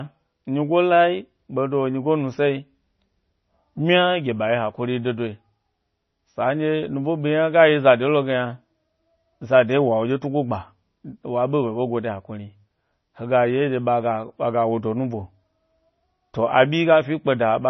nyi go lai ɓedo nyigo nuse bmya gye ɓa yi akuri de doyi sa nɗye nu bo ɓiya gayi zade lo ge yna zade wa wo, ɗye tugo gba wa ɓẻ ɓẻ ɓẻ go de hakuri, hega ɗye ɗye, ɓaga wo do nubo to aɓyi ga fi kpeda